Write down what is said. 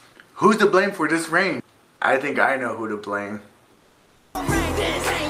Who's to blame for this rain? I think I know who to blame.